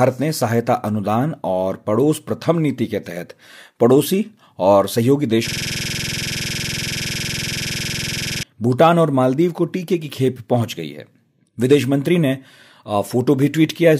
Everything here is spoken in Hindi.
भारत ने सहायता अनुदान और पड़ोस प्रथम नीति के तहत पड़ोसी और सहयोगी देशों भूटान और मालदीव को टीके की खेप पहुंच गई है विदेश मंत्री ने फोटो भी ट्वीट किया इस